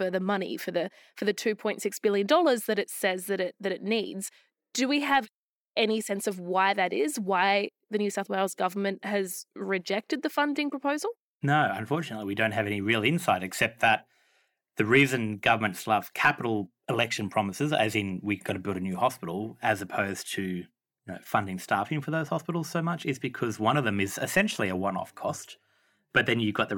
for the money for the for the two point six billion dollars that it says that it that it needs. Do we have any sense of why that is? Why the New South Wales government has rejected the funding proposal? No, unfortunately, we don't have any real insight except that the reason governments love capital election promises, as in we've got to build a new hospital, as opposed to you know, funding staffing for those hospitals so much, is because one of them is essentially a one off cost, but then you've got the